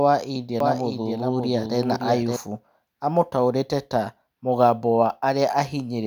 wa India na mũthuthuria Rena Ayubu amũtaũrĩte ta " mugambo wa arĩa ahinyĩrĩrĩku".